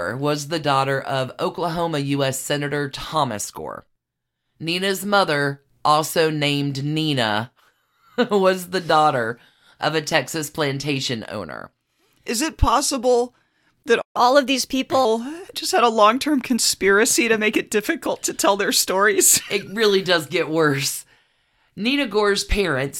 was the daughter of Oklahoma U.S. Senator Thomas Gore. Nina's mother also named Nina, was the daughter of a Texas plantation owner. Is it possible that all of these people just had a long term conspiracy to make it difficult to tell their stories? it really does get worse. Nina Gore's parents